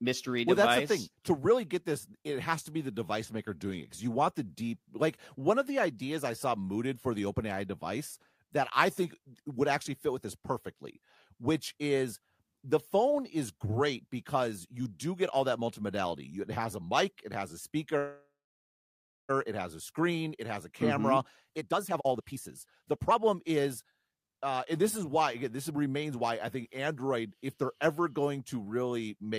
mystery well, device. that's the thing. To really get this, it has to be the device maker doing it because you want the deep. Like one of the ideas I saw mooted for the OpenAI device that I think would actually fit with this perfectly, which is – the phone is great because you do get all that multimodality. it has a mic, it has a speaker, it has a screen, it has a camera. Mm-hmm. It does have all the pieces. The problem is, uh, and this is why again, this remains why I think Android, if they're ever going to really make